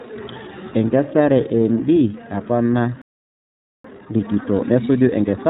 Enkesare e MD apa narikito nesuju enkesare